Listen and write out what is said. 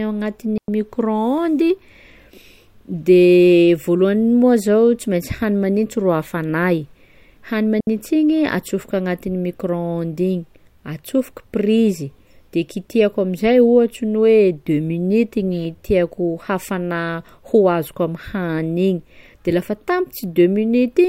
ao agnatin'ny micro-ondes de voalohany moa zao tsy maintsy hany manintsy ro hafanay, hany manintsy igny atsofoko agnatin'ny micro-ondes igny, atsofoko prizy, de kitihako am'izay ohatsy ny hoe deux minuty gny tiako hafana ho azoko amy hany igny de lafa tampitsy deux minuty